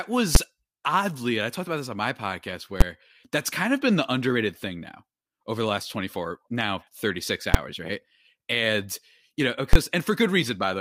was oddly, and I talked about this on my podcast, where that's kind of been the underrated thing now over the last 24, now 36 hours, right? And you know, because and for good reason, by the